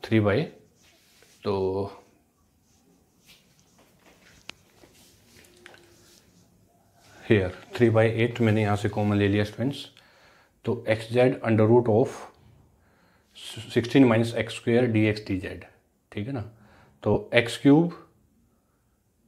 three by तो here three by eight मैंने यहाँ से कॉमन ले लिया स्टूडेंट्स तो x z under root of sixteen minus x square d x d z ठीक है ना तो एक्स क्यूब